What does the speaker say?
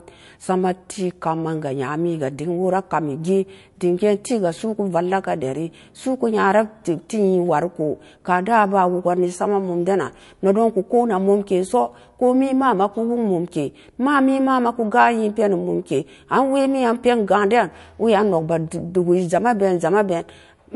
tee wora kami gee dem gen tee ga su'u ku valla ka dari su'u ku nyara tit ye'an wariko ka den a ba woo kene sama mum den na nédon ku ko nen mum kee so ko mi ma-maa ku wu'uk mum kee ma mi ma ma ku gam ku yi mum kee an wee mi yan pen ga'an den we'an nog gan jee mee been e jee meen